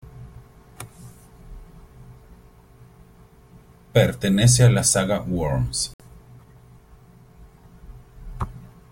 Pertenece a la saga Worms.